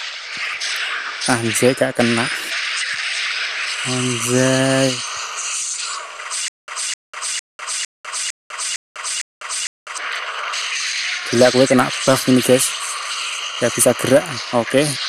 anjay gak kena anjay gila gue kena buff ini guys gak bisa gerak oke